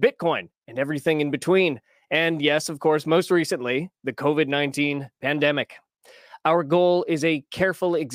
Bitcoin and everything in between. And yes, of course, most recently, the COVID 19 pandemic. Our goal is a careful